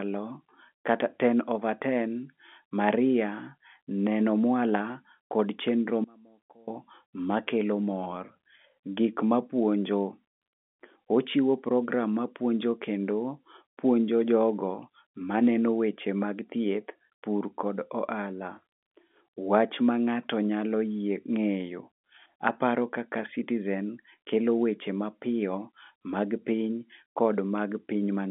okalo, kata ten over ten, Maria, Neno Mwala kod chenro makelo mor. Gik mapuonjo. Ochiwo program mapuonjo kendo puonjo jogo maneno weche mag thieth, pur kod ohala. Wach ma ng'ato nyalo ng'eyo. Aparo kaka Citizen kelo weche mapiyo mag piny, kod mag piny